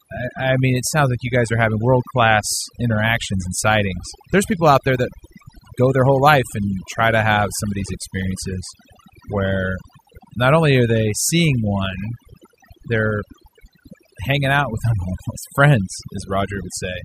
I, I mean, it sounds like you guys are having world class interactions and sightings. There's people out there that go their whole life and try to have some of these experiences where not only are they seeing one, they're hanging out with them almost friends, as Roger would say.